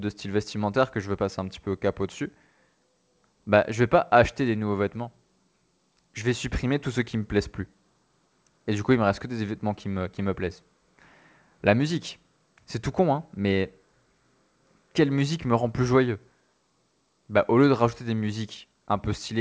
de style vestimentaire, que je veux passer un petit peu au cap au-dessus, bah, je vais pas acheter des nouveaux vêtements. Je vais supprimer tous ceux qui me plaisent plus. Et du coup, il me reste que des vêtements qui me, qui me plaisent. La musique, c'est tout con, hein, mais quelle musique me rend plus joyeux bah, Au lieu de rajouter des musiques un peu stylées